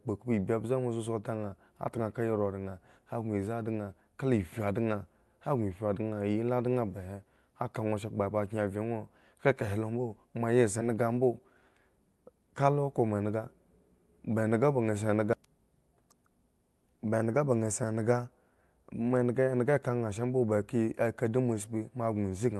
gbakpu ibi mbze ŋwo sa si danha a dna kayi roraŋ a gŋo izi adaŋ kala iphii daŋ a gŋo iphi adaŋ ayi la adaŋ bahe a ka ŋwo sha a kpha ba khre vge ŋwo kakahe lo mbo moa ya si endhga mbo ka lo khro moa endhga ba endhga ŋwo ba nha shiri endhga ba endhga banha si endhga mu endhga endhga kanha shambo ba ka ka adi moa tsipi oa gbo izi bma